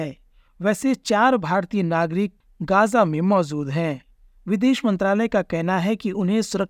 वैसे चार भारतीय नागरिक गाजा में मौजूद हैं विदेश मंत्रालय का कहना है कि उन्हें